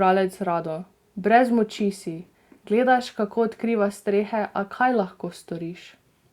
bralec Rado: "Brez moči si, gledaš kako odkriva strehe, a kaj lahko storiš.